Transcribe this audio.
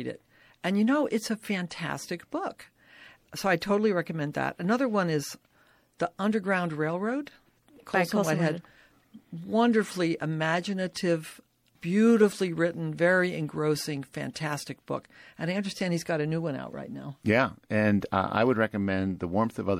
it. And you know, it's a fantastic book. So I totally recommend that. Another one is The Underground Railroad, Colson Whitehead. Wonderfully imaginative beautifully written, very engrossing, fantastic book. And I understand he's got a new one out right now. Yeah, and uh, I would recommend The Warmth of Other